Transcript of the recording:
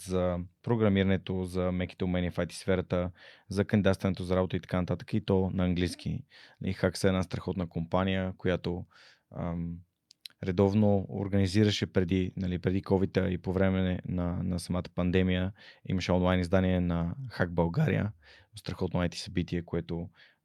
за програмирането, за меките умения в IT сферата, за кандидатстването за работа и така нататък и то на английски. И Hacks е една страхотна компания, която ам, редовно организираше преди, нали, преди covid и по време на, на самата пандемия. Имаше онлайн издание на Хак България, страхотно IT събитие, което